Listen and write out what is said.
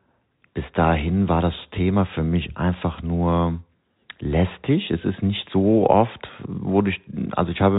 Bis dahin war das Thema für mich einfach nur lästig. Es ist nicht so oft, wurde ich, also ich habe